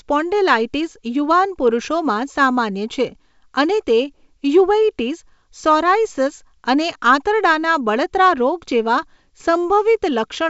spondylitis યુવાન પુરુષોમાં સામાન્ય છે અને તે યુવેઇટિસ, સૉરાયિસસ અને આંતરડાના બળતરા રોગ જેવા સંભવિત લક્ષણોની